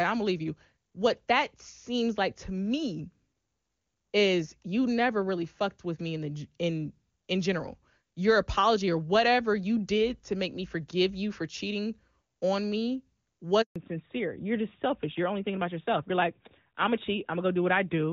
I'm gonna leave you. What that seems like to me is you never really fucked with me in the in in general. Your apology or whatever you did to make me forgive you for cheating on me wasn't sincere. You're just selfish. You're only thinking about yourself. You're like, I'm gonna cheat. I'm gonna go do what I do,